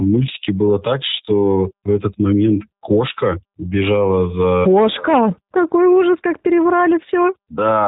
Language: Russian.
в мультике было так, что в этот момент кошка бежала за... Кошка? Какой ужас, как переврали все. Да,